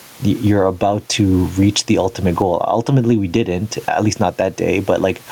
you're about to reach the ultimate goal. Ultimately, we didn't, at least not that day. But like,